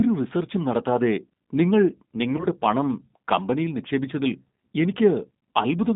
ഒരു റിസർച്ചും നടത്താതെ നിങ്ങൾ നിങ്ങളുടെ പണം കമ്പനിയിൽ നിക്ഷേപിച്ചതിൽ എനിക്ക് അത്ഭുതം